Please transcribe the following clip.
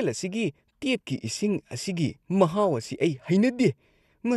ꯑꯁꯤꯒꯤ ꯇꯦꯞꯀꯤ ꯏꯁꯤꯡ ꯑꯁꯤꯒꯤ ꯃꯍꯥꯎ ꯑꯁꯤ ꯑꯩ ꯍꯩꯅꯗꯦ,